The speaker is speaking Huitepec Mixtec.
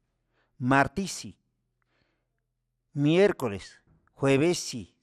martexi, miercoles, juevexi,